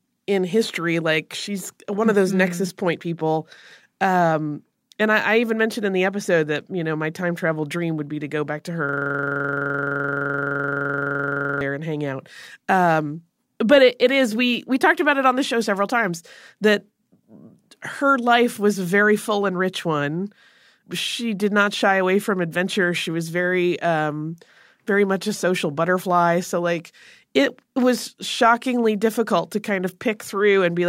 in history, like she's one of those mm-hmm. nexus point people. Um, and I, I, even mentioned in the episode that you know my time travel dream would be to go back to her there and hang out. Um, but it, it is we we talked about it on the show several times that her life was a very full and rich one she did not shy away from adventure she was very um very much a social butterfly so like it was shockingly difficult to kind of pick through and be